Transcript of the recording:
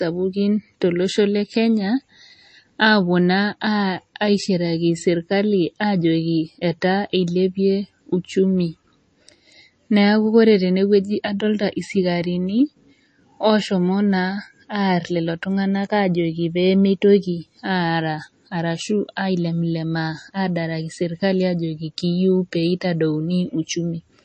sapuki aishiraki sirkali aajoki elipie ushumi. Elio irpolisi eerita lelo tunganak aajoki peyie meitoki ailepilepaki serkali peyie eitadou uchumi.